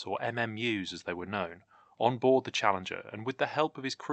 or MMUs as they were known, on board the Challenger, and with the help of his